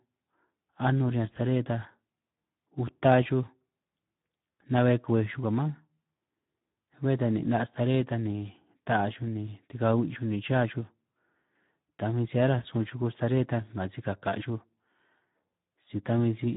anun riñan staré taj uta chuj na'hue kwej chuj ka' mánj, be tan ni 'na' staré tan ni ta'a chuj ni tikabi' chuj ni cha chuj tan bin si aranj sun chuku staré tan nga sikaka chuj si ta bin si